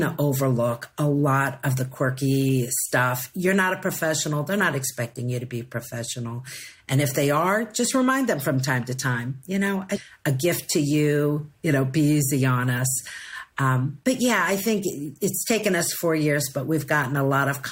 to overlook a lot of the quirky stuff. You're not a professional. They're not expecting you to be professional. And if they are, just remind them from time to time, you know, I a gift to you, you know, be easy on us. Um, but yeah, I think it's taken us four years, but we've gotten a lot of